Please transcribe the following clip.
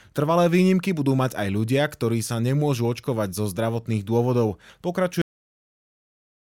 Trvalé výnimky budú mať aj ľudia, ktorí sa nemôžu očkovať zo zdravotných dôvodov. Pokračuje